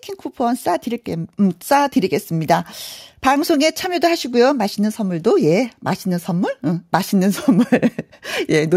쿠폰 쏴드릴게, 음, 쏴드리겠습니다. 방송에 참여도 하시고요. 맛있는 선물도, 예, 맛있는 선물? 응, 맛있는 선물. 예,